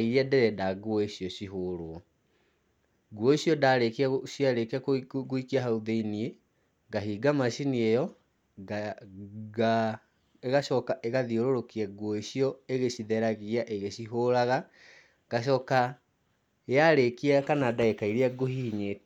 iria ndĩrenda nguo icio cihũrwo. Nguo icio ndarĩkia ciarĩkia gũikia hau thĩiniĩ, ngahinga macini ĩyo, nga ĩgacoka ĩgathiũrũrũkia nguo icio ĩgĩcitheragia ĩgĩcihũraga. Ngacoka yarĩkia kana ndagĩka iria ngũihinyĩte,